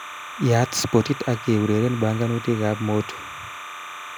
Yaat spotit ak keureren banganutikab motu